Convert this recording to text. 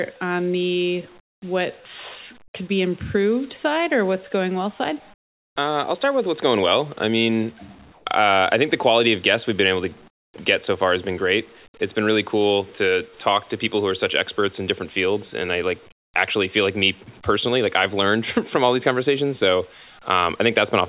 on the what could be improved side or what's going well side? Uh, I'll start with what's going well. I mean, uh, I think the quality of guests we've been able to get so far has been great. It's been really cool to talk to people who are such experts in different fields, and I like actually feel like me personally, like I've learned from all these conversations. So um, I think that's been off